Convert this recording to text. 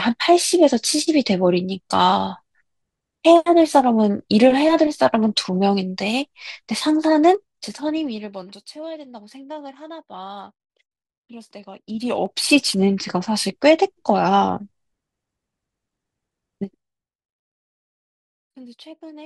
한 80에서 70이 돼버리니까, 해야 될 사람은, 일을 해야 될 사람은 두 명인데, 근데 상사는 제 선임 일을 먼저 채워야 된다고 생각을 하나 봐. 그래서 내가 일이 없이 지낸 지가 사실 꽤 된 거야. 근데 최근에